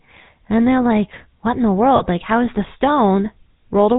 And they're like, what in the world? Like, how is the stone rolled